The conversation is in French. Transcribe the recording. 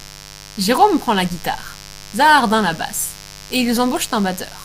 Jérôme prend la guitare, Zahardin la basse, et ils embauchent un batteur,